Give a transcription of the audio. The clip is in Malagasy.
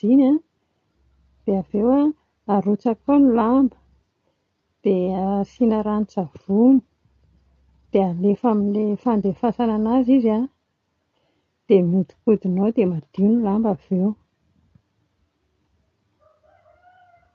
iny dia avy eo a, arotsaka ao ny lamba, dia asiana ranon-tsavony, dia alefa amin'ilay fandefasana an'azy izy a, dia mihodinkodina ao dia madio ny lamba avy eo